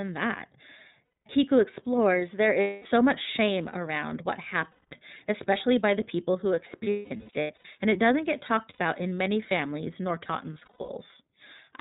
than that. Kiku explores, there is so much shame around what happened, especially by the people who experienced it, and it doesn't get talked about in many families nor taught in schools.